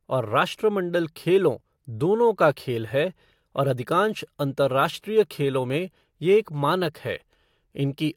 और राष्ट्रमंडल खेलों दोनों का खेल है और अधिकांश अंतरराष्ट्रीय खेलों में ये एक मानक है। इनकी